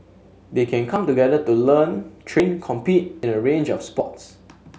they can come together to learn train compete in a range of sports